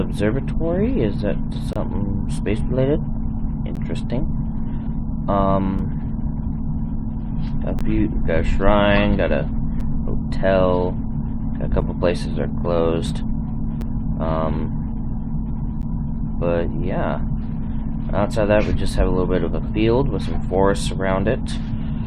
Observatory. Is that something space related? Interesting. Um, got a view, got a shrine, got a hotel, got a couple places are closed. Um, but yeah. Outside that, we just have a little bit of a field with some forests around it.